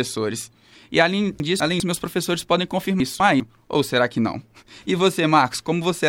professores. E além, além disso, meus professores podem confirmar isso. Ou será que não? E você, Marcos, como você